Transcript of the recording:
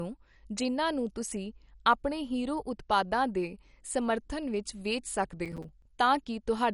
ਜਿਨ੍ਹਾਂ ਨੂੰ ਤੁਸੀਂ ਆਪਣੇ ਹੀਰੋ ਉਤਪਾਦਾਂ ਦੇ ਸਮਰਥਨ ਵਿੱਚ ਵੇਚ ਸਕਦੇ ਹੋ, ਤਾਂ ਕਿ ਤੁਹਾਡੇ